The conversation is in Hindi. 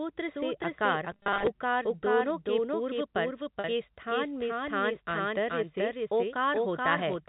सूत्र से अकार, उकार दोनों के पूर्व पर के स्थान में स्थान आन्तर्य से ओकार होता है।